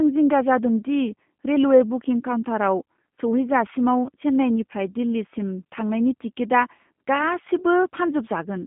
आं जिंगा जादों दि रेलवे बुकिं काउन्टाराव सौहैजासिमाव चेन्नाईनिफ्राय दिल्लीसिम थांनायनि टिकेटआ गासिबो फानजोबजागोन।